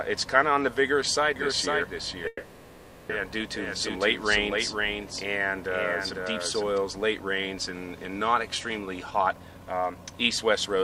it's kind of on the vigorous side this year and due to some late rains and uh, some deep soils, late rains, and, and not extremely hot. Um, east-west rows